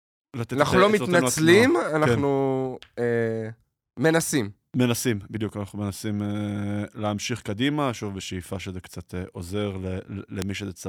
לתת אנחנו לא מתנצלים, אנחנו מנסים. מנסים, בדיוק, אנחנו מנסים uh, להמשיך קדימה, שוב, בשאיפה שזה קצת uh, עוזר ל- למי שזה